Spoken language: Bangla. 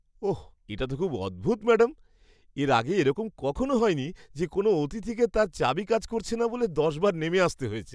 ওহ, এটা তো খুব অদ্ভুত, ম্যাডাম। এর আগে এরকম কখনও হয়নি যে কোনও অতিথিকে তার চাবি কাজ করছে না বলে দশ বার নেমে আসতে হয়েছে।